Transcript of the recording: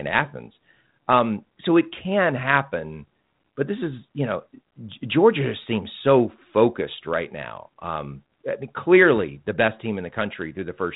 in Athens. Um, so it can happen, but this is you know Georgia just seems so focused right now. Um, I mean, clearly the best team in the country through the first